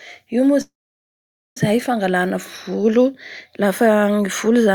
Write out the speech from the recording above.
io moa zay fangalana volo lafa ny volo